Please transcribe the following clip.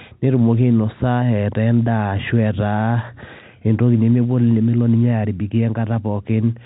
netumoki ainosa etaa endaa ashu etaa entoki nemelo airabikia ninche enkata pookin